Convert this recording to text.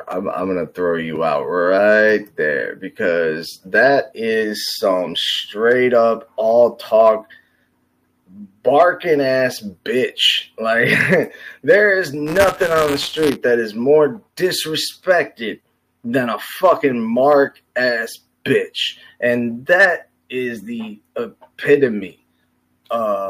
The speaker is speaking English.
I'm, I'm going to throw you out right there because that is some straight up all talk barking ass bitch. Like, there is nothing on the street that is more disrespected than a fucking mark ass bitch. And that is the epitome